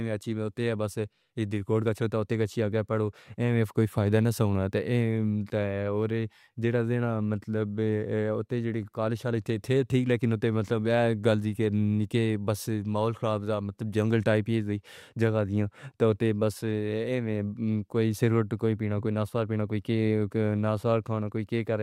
اچھی ہوتی ہے بس، دیکھو کہ کیا اچھا ہوتا ہے، کچھ اگلا بڑھاؤ۔ ایسے کوئی فائدہ نہیں سنا تھا، جدوجہد مطلب ہوتی ہے۔ جھڑی کالج والے تھے، لیکن گل کے نہیں، بس ماحول خراب تھا۔ جنگل ٹائپ جگہ دی تھی، بس ایویں کوئی سر ورگ، کوئی پینا، کوئی نہ پینا، کوئی نہ کھانا، کوئی اِدھر کر رہے